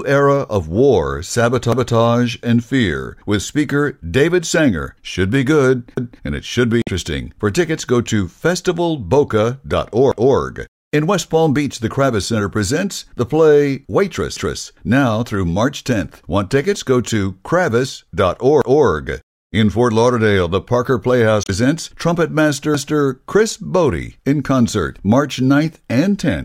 Era of War, Sabotage, and Fear, with speaker David Sanger, should be good and it should be interesting. For tickets, go to festivalboca.org. In West Palm Beach, the Kravis Center presents the play Waitress now through March 10th. Want tickets? Go to kravis.org. In Fort Lauderdale, the Parker Playhouse presents trumpet master Chris Botti in concert March 9th and 10th.